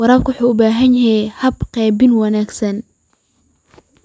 Waraabka waxa uu u baahan yahay hab-qaybin wanaagsan.